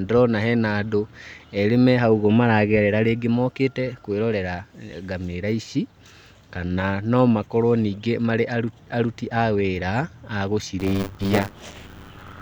ndĩrona hena andũ erĩ me hau ũguo maragerera rĩngĩ mokĩte kwĩrorera ngamĩra ici kana no makorwo ningĩ marĩ arut aruti a wĩra a gũcirĩithia.